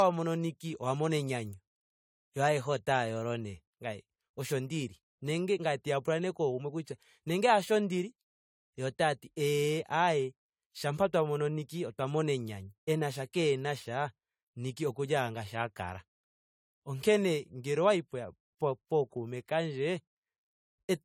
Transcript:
wa mono niki. owa mona enyanyu. Yo ayehe otaya yolo nee. Ngame osho ndili. Nenge ngame tandi ya pula nee koogumwe kutya nenge hasho ndili? Yo otaati ee ayee shampa twa mono niki otwa mona enyanyu. Enasha keenasha. Niki okuli ashike ngaashi a kala. Onkene ngele owayi pa- po pookuume kandje